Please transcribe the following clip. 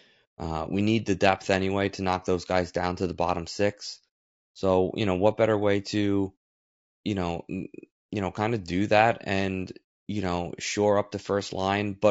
Uh, we need the depth anyway to knock those guys down to the bottom six. So, you know, what better way to you know, you know, kind of do that and you know shore up the first line, but